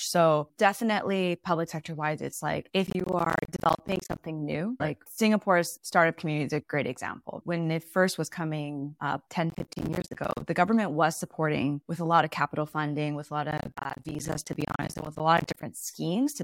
So definitely public sector wise, it's like if you are developing something new, right. like Singapore's startup community is a great example. When it first was coming up 10, 15 years ago, the government was supporting with a lot of capital funding, with a lot of uh, visas, to be honest. It with a lot of different schemes to